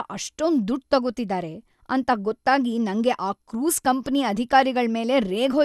ಅಷ್ಟೊಂದ್‌ ದುಡ್ಡ್‌ ತಗೊತಿದಾರೆ ಅಂತ ಗೊತ್ತಾಗಿ ನಂಗೆ ಆ ಕ್ರೂಸ್ ಕಂಪನಿ ಅಧಿಕಾರಿಗಳ್ಮೇಲೆ ರೇಗ್ಹೋಯ್ತು.